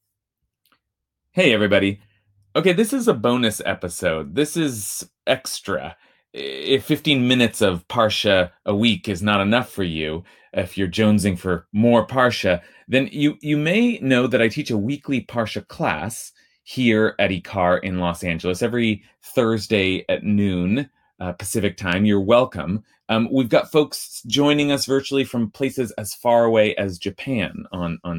Hey, everybody. Okay, this is a bonus episode. This is extra. If 15 minutes of Parsha a week is not enough for you, if you're jonesing for more Parsha, then you, you may know that I teach a weekly Parsha class here at IKAR in Los Angeles every Thursday at noon uh, Pacific time. You're welcome. Um, we've got folks joining us virtually from places as far away as Japan on, on